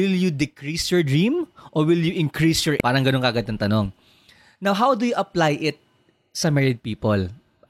Will you decrease your dream or will you increase your Parang ganun kagad ang tanong. Now, how do you apply it sa married people?